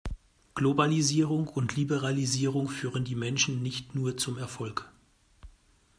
Globalisierung und Liberalisierung führen die Menschen nicht nur zum Erfolg.